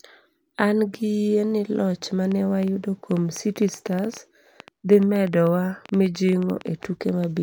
angi yie ni loch mane wayudo kuom city Stars dhi medo wa mijingo etuke mabiro